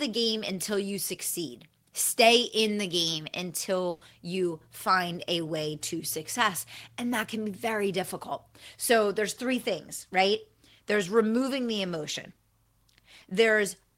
the game until you succeed. Stay in the game until you find a way to success. And that can be very difficult. So there's three things, right? There's removing the emotion, there's